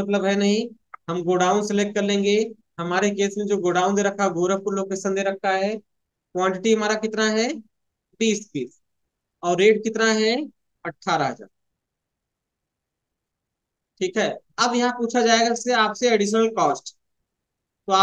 मतलब है नहीं हम गोडाउन सेलेक्ट कर लेंगे हमारे केस में जो गोडाउन दे रखा है गोरखपुर लोकेशन दे रखा है क्वांटिटी हमारा कितना है बीस पीस और रेट कितना है अट्ठारह हजार ठीक है अब यहाँ पूछा जाएगा आपसे एडिशनल कॉस्ट तो